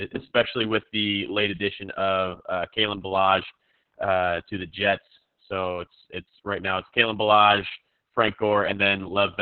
especially with the late addition of uh, Kalen Ballage uh, to the Jets. So it's it's right now it's Kalen Ballage, Frank Gore, and then Lev